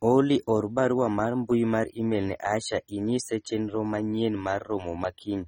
Olly or barua mar mbui mar email ne Asha e nyise chenro manyien mar romo ma kiny